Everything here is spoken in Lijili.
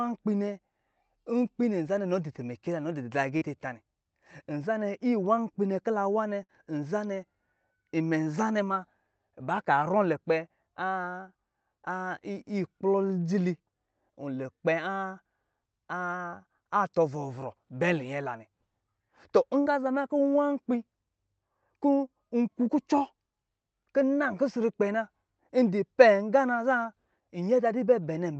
nkpi nɛ, ki la wā nɛ, nzanɛ imɛ nzanɛ ma, ba kaa rɛm lukpɛ a a i- ikplɔ lijili n lukpɛ a- a- aatɔɔ vrovro bɛ linyɛ la nɛ. Tɔ nkɔ̄ a za manyi kɔ̄ nwā nkpi, kɔ̄ n ku kucɔ kin n naa kusrukpo na, n di pɛngā na zan, nyɛ da di bɛ bɛnɛm